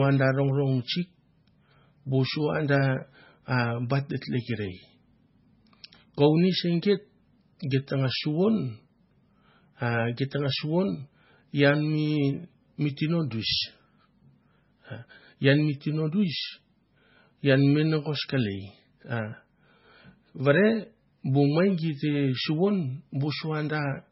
da rong rong tsik, bu sua da bat bat tlek rei kovni se geit, geit tangas suvon a geit tangas suvon ian mi mi tino duis, ian mai duis ian mi menagos kelei a vere bu mei gi te suvon bu sua da